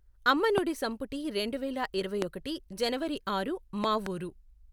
అమ్మనుడి సంపుటి రెండువేల ఇరవై ఒకటి జనవరి ఆరు మా ఊరు